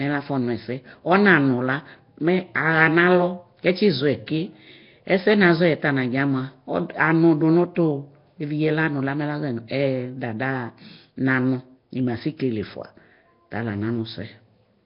lafɔ nʋ ɛsɛ ɔnanʋ la mɛ axa nalɔ kɛ tsɩʒɔɛ kɛ ɛsɛ naʒɔ yɛ tanadʒa mʋa ɔdʋ anʋ dʋnʋ ʋtʋ kevidʒe lanʋ la mɛ laʒɔɛ nʋ ɛɛ nanʋ dada naʋ nimasi kele fʋa tala nanʋ sʋe.